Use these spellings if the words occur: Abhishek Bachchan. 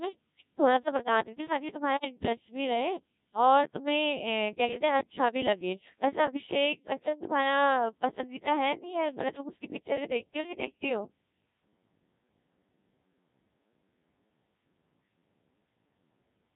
तुम्हें थोड़ा सा बता देती हूँ ताकि तुम्हारा इंटरेस्ट भी रहे और तुम्हें अ, क्या कहते हैं अच्छा भी लगे वैसे अभिषेक बच्चन तुम्हारा पसंदीदा है नहीं है मतलब तुम उसकी पिक्चरें देखती हो नहीं देखती हो